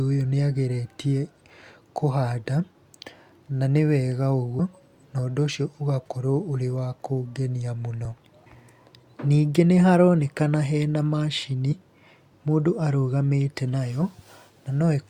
ũyũ nĩ agerĩtie, kũhanda. Na nĩ wega ũguo, na ũndũ ũcio ũgakorwo ũrĩ wa kũngenia mũno. Ningĩ nĩ haronekana hena macini, mũndũ arũgamĩte nayo, no nĩ